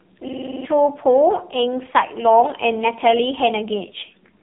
Chuan Poh Eng Siak Loy and Natalie Hennedige